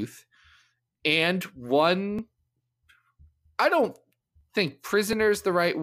and one. I don't think prisoner's the right